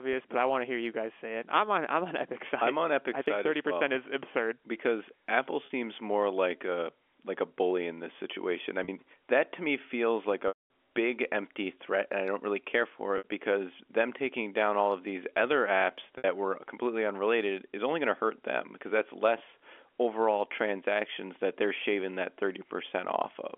obvious, but I want to hear you guys say it. I'm on I'm on Epic side. I'm on Epic I think thirty percent well, is absurd because Apple seems more like a like a bully in this situation. I mean, that to me feels like a big empty threat, and I don't really care for it because them taking down all of these other apps that were completely unrelated is only going to hurt them because that's less overall transactions that they're shaving that 30% off of.